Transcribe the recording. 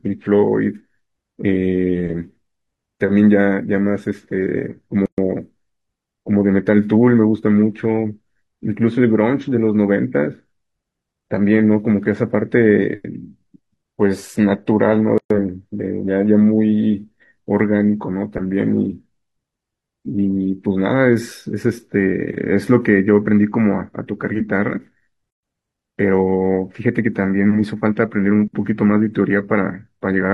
Pink Floyd, eh, también ya, ya más este, como, como de Metal Tool, me gusta mucho. Incluso el grunge de los noventas, también, ¿no? Como que esa parte, pues, natural, ¿no? De, de- ya, ya muy orgánico, ¿no? También, Y pues nada, es, es este, es lo que yo aprendí como a, a tocar guitarra, pero fíjate que también me hizo falta aprender un poquito más de teoría para, para llegar